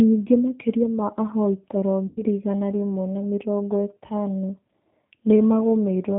Ningĩ makĩria ma ahoi toro ngiri igana rĩmwe na mĩrongo ĩtano nĩ magũmĩirũo